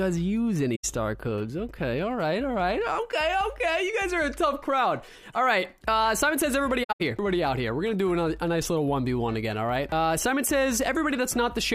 guys use any star codes. Okay, all right, all right. Okay, okay, you guys are a tough crowd. All right, uh, Simon says everybody out here. Everybody out here. We're gonna do a nice little 1v1 again, all right? Uh, Simon says, everybody that's not the